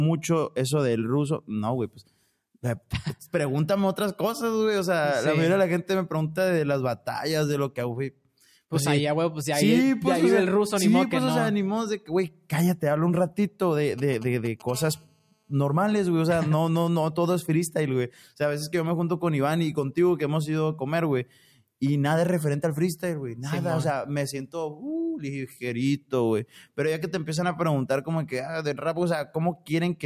mucho eso del ruso, no, güey, pues eh, pues, pregúntame otras cosas, güey. O sea, la mayoría de la gente me pregunta de las batallas, de lo que hago, güey. Pues, pues ahí, ya, ah, güey, pues ahí, sí, pues, ahí el ruso, ni sí, modo que pues, o sea, ni de que, güey, cállate, hablo un ratito de, de, de, de cosas normales, güey. O sea, no, no, no, todo es freestyle, güey. O sea, a veces que yo me junto con Iván y contigo que hemos ido a comer, güey. Y nada es referente al freestyle, güey. Nada. o sea, me siento uh, ligerito, güey. Pero ya que te empiezan a preguntar como que, ah, de rap, o sea, ¿cómo quieren que